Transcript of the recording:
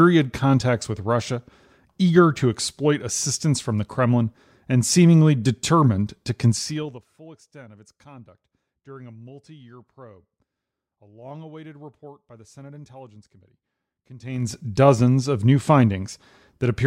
contacts with Russia, eager to exploit assistance from the Kremlin, and seemingly determined to conceal the full extent of its conduct during a multi year probe. A long awaited report by the Senate Intelligence Committee contains dozens of new findings that appear